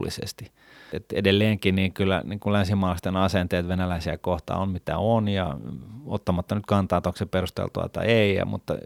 laadullisesti. Et edelleenkin niin kyllä niin kuin länsimaalaisten asenteet venäläisiä kohtaan on mitä on ja ottamatta nyt kantaa, että onko se perusteltua tai ei, ja, mutta